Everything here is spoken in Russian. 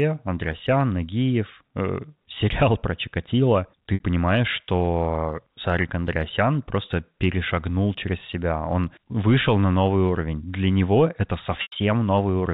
Андреасян, Нагиев, э, сериал про Чикатило, ты понимаешь, что Сарик Андреасян просто перешагнул через себя. Он вышел на новый уровень. Для него это совсем новый